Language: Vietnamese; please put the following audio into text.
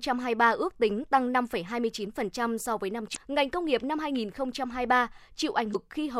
ước tính tăng 5,29% so với năm trước. Ngành công nghiệp năm 2023 chịu ảnh cực khi hầu